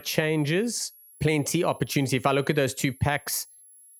changes. Plenty opportunity. If I look at those two packs,